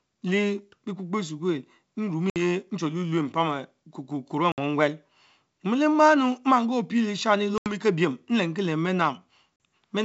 le ekpekepe Esukuel nche luluch трат в кикuky are nowelwel, mmiele maamu mma kukie pie leshani le-ome-Kebiem nienkie le menam,